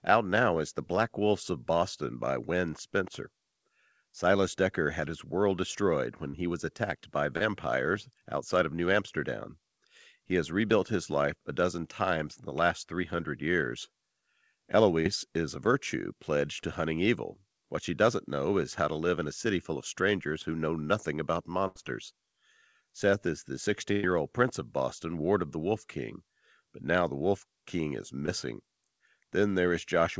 Out now is The Black Wolves of Boston by Wen Spencer. Silas Decker had his world destroyed when he was attacked by vampires outside of New Amsterdam. He has rebuilt his life a dozen times in the last 300 years. Eloise is a virtue pledged to hunting evil. What she doesn't know is how to live in a city full of strangers who know nothing about monsters. Seth is the 16 year old prince of Boston, ward of the Wolf King. But now the Wolf King is missing. Then there is Joshua,